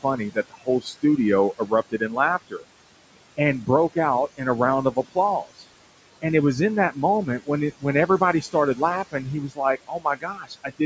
funny that the whole studio erupted in laughter and broke out in a round of applause. And it was in that moment when it, when everybody started laughing, he was like, "Oh my gosh, I did